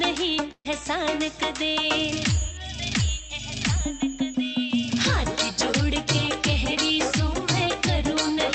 नहीं एहसान दे